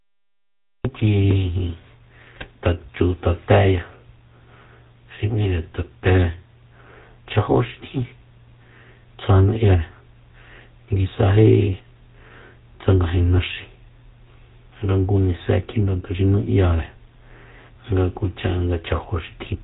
ku ijin chu tatéya xi m'íre tate chjajo xikjin tsjua nu'yare nguisaji tsa ngajin naxi nga ngu nise kjinda tuxi nu'yare nga kuacha nga chjajo xikjin